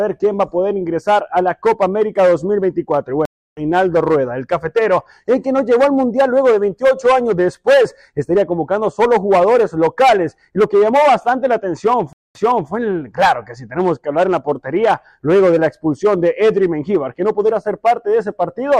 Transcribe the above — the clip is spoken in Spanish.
saber quién va a poder ingresar a la Copa América 2024. Y bueno, Reinaldo Rueda, el cafetero, el que nos llevó al Mundial luego de 28 años después, estaría convocando solo jugadores locales. Y lo que llamó bastante la atención fue, claro que si tenemos que hablar en la portería, luego de la expulsión de Edry Mengíbar, que no poder hacer parte de ese partido,